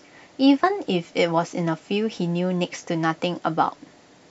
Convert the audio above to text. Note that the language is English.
even if IT was in A field he knew next to nothing about